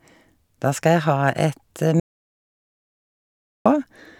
Da skal jeg ha et på,